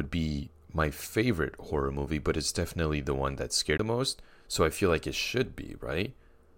would be my favorite horror movie, but it's definitely the one that scared the most. So I feel like it should be right.